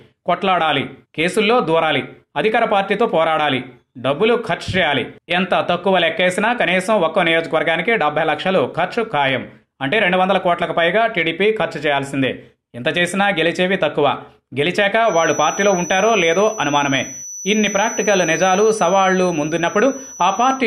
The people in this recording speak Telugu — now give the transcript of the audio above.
కొట్లాడాలి కేసుల్లో దూరాలి అధికార పార్టీతో పోరాడాలి డబ్బులు ఖర్చు చేయాలి ఎంత తక్కువ లెక్కేసినా కనీసం ఒక్క నియోజకవర్గానికి డెబ్బై లక్షలు ఖర్చు ఖాయం అంటే రెండు వందల కోట్లకు పైగా టీడీపీ ఖర్చు చేయాల్సిందే ఎంత చేసినా గెలిచేవి తక్కువ గెలిచాక వాళ్ళు పార్టీలో ఉంటారో లేదో అనుమానమే ఇన్ని ప్రాక్టికల్ నిజాలు సవాళ్లు ముందున్నప్పుడు ఆ పార్టీ